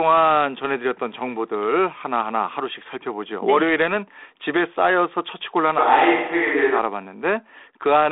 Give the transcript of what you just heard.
동안 전해드렸던 정보들 하나하나 하루씩 살펴보죠. 네. 월요일에는 집에 쌓여서 처치 곤란한 아이스팩에 대해서 알아봤는데 그